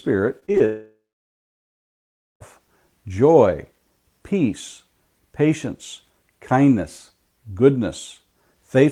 Spirit is, joy, peace, patience, kindness, goodness,